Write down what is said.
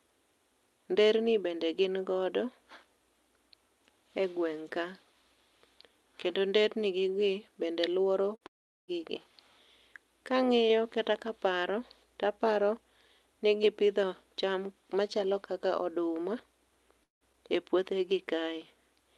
Nderni bende gin godo e gweng' ka. Kendo nder ni gi gi bende luoro gi be. Kang'iyo kata kaporo to aparo ni gipidho cham machalo kaka oduma e puothe gi kae.